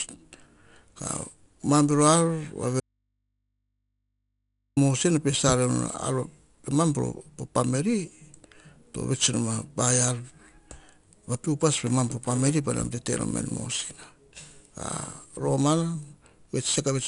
noma ka. Mam bero ar mosina ka pe saka enoma emam or famili, tovets noma paia ar vape upas pemam or famili pa nemam tete noma en mosina. Ka romana tsan kes i so ka vets